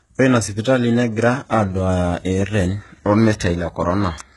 Ore ina sipitalini negira aduaya ererren ormeitai le Corona